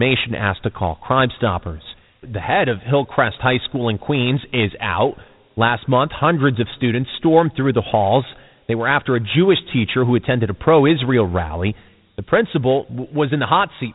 information asked to call Crime Stoppers. The head of Hillcrest High School in Queens is out. Last month, hundreds of students stormed through the halls. They were after a Jewish teacher who attended a pro Israel rally. The principal w- was in the hot seat